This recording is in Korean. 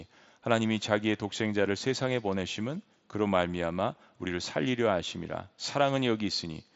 하나님이 자기의 독생자를 세상에 보내심은 그로 말미암아 우리를 살리려 하심이라. 사랑은 여기 있으니